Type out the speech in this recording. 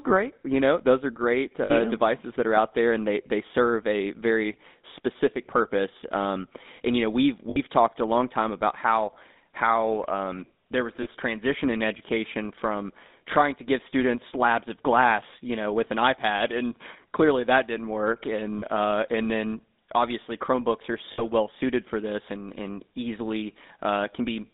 great. You know, those are great uh, yeah. devices that are out there, and they they serve a very specific purpose. Um, and you know, we've we've talked a long time about how how um, there was this transition in education from trying to give students slabs of glass, you know, with an iPad, and clearly that didn't work. And uh, and then obviously Chromebooks are so well suited for this, and and easily uh, can be